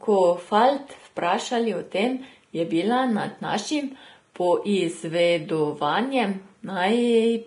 Kofalt vprašali o tem, je bila nad našim poizvedovanjem najprej